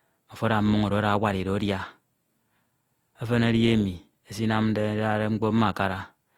afo ada mmo oro ada awari do adia. Efen edi emi esidade mkpo mmakara